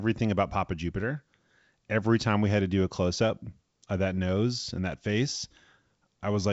everything about Papa Jupiter. Every time we had to do a close up of that nose and that face, I was